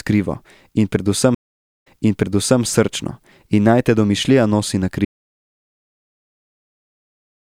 iskrivo, in predvsem srčno, in naj te domišljija nosi na